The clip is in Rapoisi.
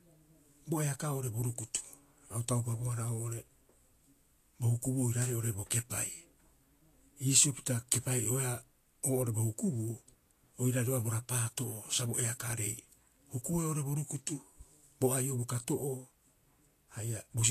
bo eaka'oo oo'ore bo rukutu, a o taupabohara oo'ore bo hukubuu oiraarei oo'ore bo kepai. Iisio pita kepai'oeaa oo'ore bo hukubuu oiraarei roga'a bo raapaato sa bo eakaarei huku'oe oo'ore bo rukutu bo ai'o bo kato'oo haia bo